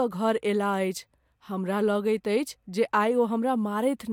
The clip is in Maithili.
कऽ घर अयलाह अछि। हमरा लगैत अछि जे आइ ओ हमरा मारथि